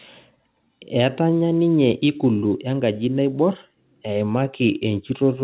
Etanya ninye ikulu enkaji naibor eimaki enjtoto